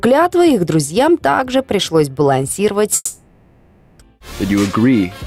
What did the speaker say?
клятвы, их друзьям также пришлось балансировать